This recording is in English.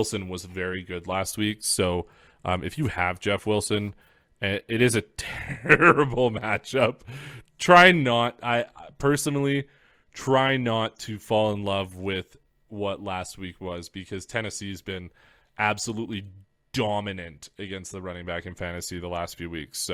Wilson was very good last week. So um, if you have Jeff Wilson, eh, it is a terrible matchup. Try not. I personally try not to fall in love with what last week was because Tennessee's been absolutely dominant against the running back in fantasy the last few weeks. So